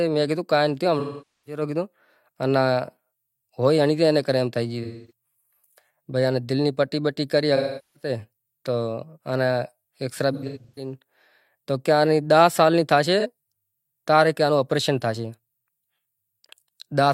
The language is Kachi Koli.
موٹو تھئے گیو نمونے دڑ کرو، دڑ کری اینے ونجو کرے پسے اینے پاساں ماں ماٹی راکھشو تو ایناں بند باندھو تو دڑ کری ان سنہو سنہو ونجو کری ایئے نیں پاساں ماں ماٹی راکھشو ماناں ایئاں کھیریاں نیں بند باندہو، تو ایوا حساب تھی گوار تھوڑو سوٹھو تھاشے ان ایوریج